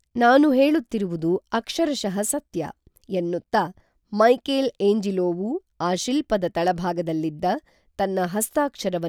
ನಾನು ಹೇಳುತ್ತಿರುವುದು ಅಕ್ಷರಶಃ ಸತ್ಯ, ಎನ್ನುತ್ತಾ ಮೈಕೇಲ್ಏಂಜಿಲೋವು ಆ ಶಿಲ್ಪದ ತಳಭಾಗದಲ್ಲಿದ್ದ ತನ್ನ ಹಸ್ತಾಕ್ಷರವನ್ನು